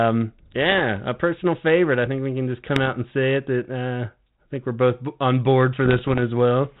um, yeah, a personal favorite. I think we can just come out and say it that uh, I think we're both on board for this one as well.